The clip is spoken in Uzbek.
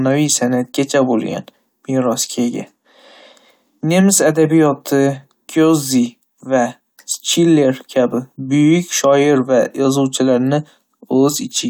zamonaviy san'atgacha bo'lgan boy merosga ega. Nemis adabiyoti, Goethe va Schiller kabi buyuk shoir va yozuvchilarni o'z ichiga